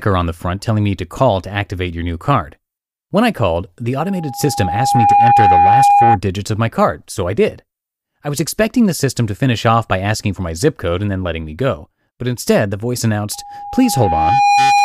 on the front telling me to call to activate your new card. When I called, the automated system asked me to enter the last four digits of my card, so I did. I was expecting the system to finish off by asking for my zip code and then letting me go but instead, the voice announced, Please hold on, we are